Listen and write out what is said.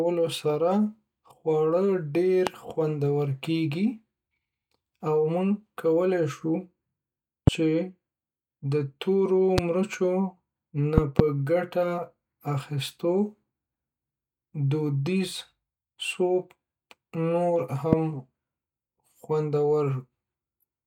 سره خواړه ډیر خوندور کیږی او مونږ کولی شو چی د تورو مرچو نه په ګټی اخستو دودیز سوپ نور هم خوندور